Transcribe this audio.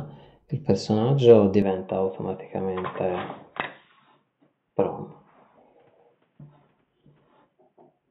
il personaggio diventa automaticamente pronto.